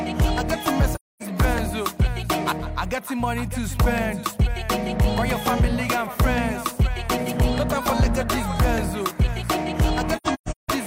I got the messages benzo. Oh. I, I got some money to spend. for your family and friends. No time for